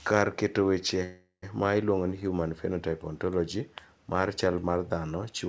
Kar keto weche ma iluongo ni Human Phenotype Ontology mar chal mar dhano chiwo